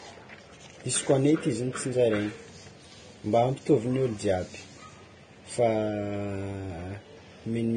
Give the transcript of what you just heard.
izy koa nety izy notsinjaraina mba hampitovy ny olo jiaby, fa ny